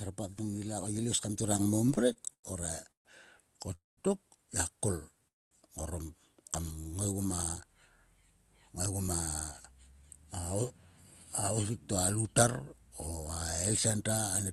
kserpak kim ila ko ilo is kam turang mo mrek. Orait kotok ngiak kol orom kam ngaigu ma. ngaigu ma a ausik to a louter o a helt senta anieto